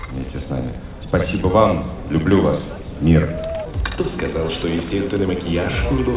вместе с нами. Спасибо вам. Люблю вас. Мир. Кто сказал, что естественный макияж не